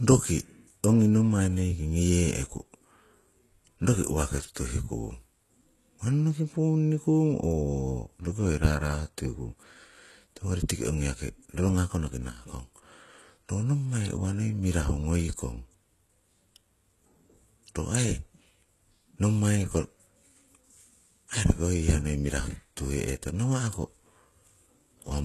roki ongi nommai noingi ngoye'ku roki uwaki tutuhikung? Manunuki punnikung oo roki hoi rara tutuhikung? Tiwongori tiki ongi yaki rorongakonoki nahakong, ro nommai uwa noi mirahu ngoikong, ro aii nommai kiko aii roki hoi hiya mirahu noi tutuhe'hetong, nawa'ko uwa